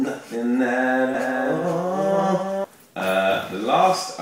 nothing at all. Uh, the last